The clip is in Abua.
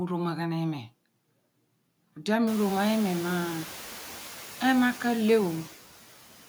ghan imi ode ami uroma imi mo ema ka leh